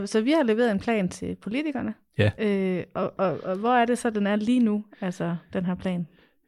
så vi har leveret en plan til politikerne. Ja. Øh, og, og, og hvor er det så, den er lige nu, altså den her plan?